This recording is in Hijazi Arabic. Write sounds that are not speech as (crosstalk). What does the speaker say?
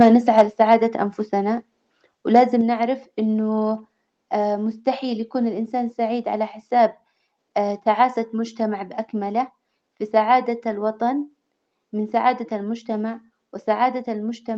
ما نسعى لسعادة أنفسنا، ولازم نعرف إنه (hesitation) مستحيل يكون الإنسان سعيد على حساب (hesitation) تعاسة مجتمع بأكمله، فسعادة الوطن من سعادة المجتمع، وسعادة المجتمع